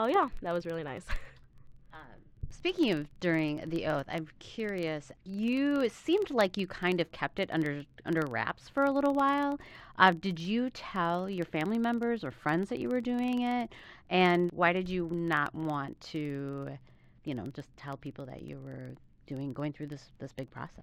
yeah, that was really nice. Speaking of during the oath, I'm curious. You seemed like you kind of kept it under under wraps for a little while. Uh, did you tell your family members or friends that you were doing it? And why did you not want to, you know, just tell people that you were doing going through this this big process?